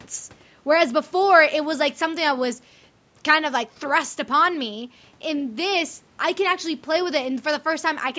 once whereas before it was like something that was kind of like thrust upon me in this i can actually play with it and for the first time i can